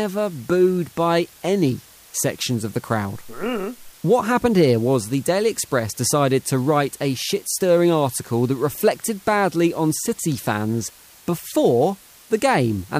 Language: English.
never booed by any sections of the crowd. What happened here was the Daily Express decided to write a shit stirring article that reflected badly on City fans before the game and